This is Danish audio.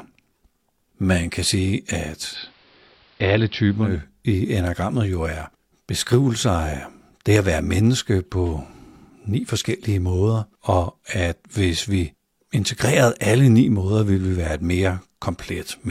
Man kan sige, at alle typerne i enagrammet jo er beskrivelser af det at være menneske på ni forskellige måder, og at hvis vi integrerede alle ni måder, ville vi være et mere komplet